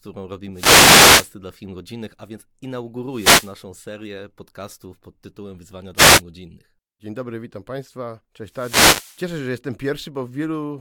którą robimy dzisiaj podcasty dla film rodzinnych, a więc inaugurujesz naszą serię podcastów pod tytułem Wyzwania dla film rodzinnych. Dzień dobry, witam Państwa. Cześć Tadziu. Cieszę się, że jestem pierwszy, bo w wielu